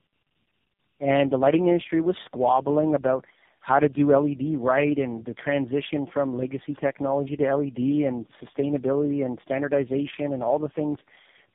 and the lighting industry was squabbling about how to do LED right and the transition from legacy technology to LED and sustainability and standardization and all the things,